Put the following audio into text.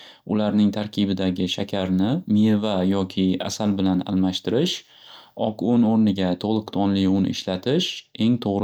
ularning tarkibidagi shakarni meva yoki asal bilan almashtirish oq un o'rniga to'liq donli un ishlatish eng to'g'ri